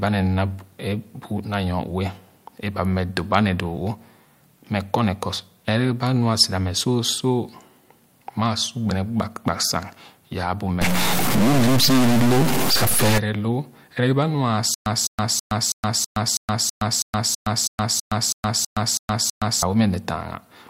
ba ne m na e bu na nyoue e ba wɛɛ mɛ doba le doo wo mɛ kɔ ɛrɛ ba nu a sira mɛ soso maa su gbene gbag gbag sang yaa bu mɛ m lu nee m züni loo sa fɛɛrɛ loo ɛgere ba nu a sira awɛɛ ne nee tanga